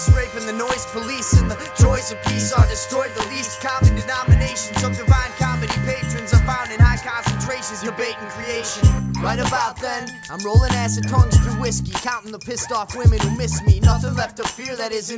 raping the noise police, and the joys of peace are destroyed. The least common denominations of divine comedy. Pay places debating creation. Right about then, I'm rolling acid tongues through whiskey, counting the pissed off women who miss me. Nothing left to fear that isn't